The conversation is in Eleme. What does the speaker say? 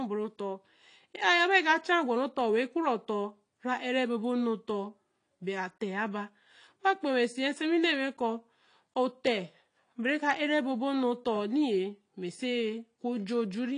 o-bor ru oton. aā ya ba eka cha gwa oton wen ku re oton ra ere bo. be nu oton be a re ya ba wa kpe wen sī ya nsīewī na wa ko oHe be re ka e re bo be nu oton wen nī. mm̄e se o ku j̄ur j̄ure